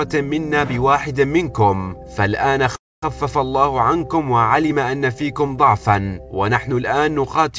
منا بواحد منكم فالآن خفف الله عنكم وعلم أن فيكم ضعفا ونحن الآن نقاتل